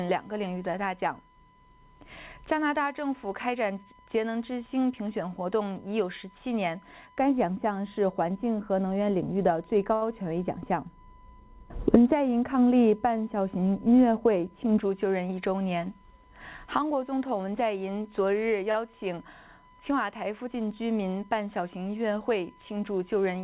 两个领域的大奖。加拿大政府开展节能之星评选活动已有十七年，该奖项是环境和能源领域的最高权威奖项。文在寅伉俪办小型音乐会庆祝就任一周年。韩国总统文在寅昨日邀请青瓦台附近居民办小型音乐会庆祝就任